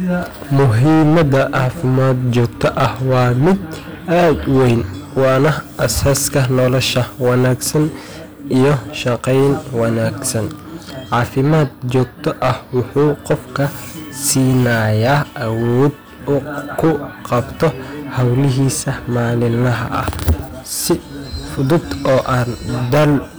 Muhiimadda caafimaad joogto ah waa mid aad u weyn, waana aasaaska nolosha wanaagsan iyo shaqayn wanaagsan. Caafimaad joogto ah wuxuu qofka siinayaa awood uu ku qabto hawlihiisa maalinlaha ah si fudud oo aan daal